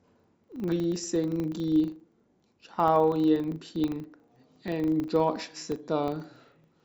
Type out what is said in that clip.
Lee Seng Gee Chow Yian Ping and George Sita